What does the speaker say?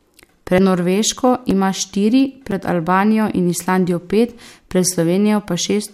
Pred Norveško ima štiri, pred Albanijo in Islandijo pet, pred Slovenijo pa šest